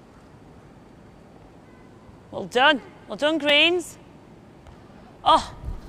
Well done. Well done, Greens. Oh,